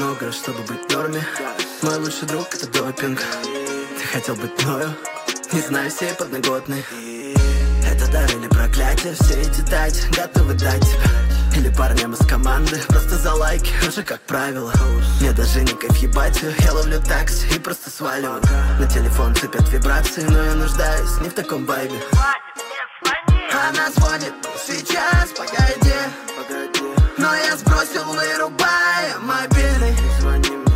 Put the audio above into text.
много, чтобы быть в норме Мой лучший друг это допинг Ты хотел быть мною Не знаю всей подноготной Это дар или проклятие Все эти дать готовы дать тебя или парням из команды Просто за лайки, уже как правило Мне даже не кайф ебать Я ловлю такси и просто сваливаю На телефон цепят вибрации Но я нуждаюсь не в таком вайбе она звонит сейчас, погоди, погоди. Но я сбросил, вырубая мобильный. Звони